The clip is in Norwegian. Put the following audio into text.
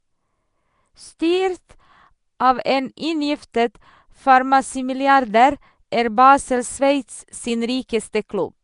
Styrt av en inngiftet farmasimilliardær er Basel Sveits sin rikeste klubb.